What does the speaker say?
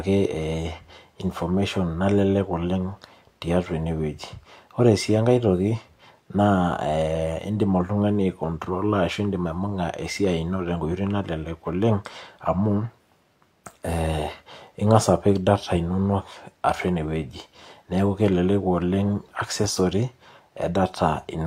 ake information nalelek oleng' tiatua eneweji. Ore sii enkae toki naa idim oltung'ani ai control a ashu aibung'a tenkoitoi nalelek amu ing'as apik data inonok atua eneweji neeku kelelek oleng' accessory ee data ino.